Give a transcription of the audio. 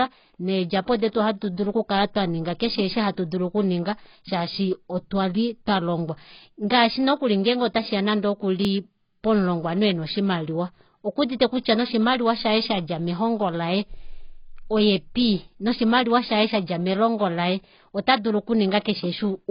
needjapo detu ohatu dulu okukala twaninga keshe osho hatu dulu okuninga shaashi otuli twalongwa ngaashi nokuli ngenge otashiya nokuli pomulongwanhu ena oshimaliwa okuudite kutya noshimaliwa shaye shadja melongo laye oye pii noshimaliwa shaye shadja melongo laye ota dulu okuninga keshe osho